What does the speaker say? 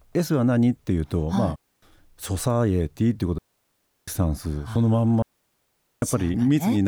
S は何っていうと、はい、まあソサエティっていうことスタンスそのまんまっぱり密にな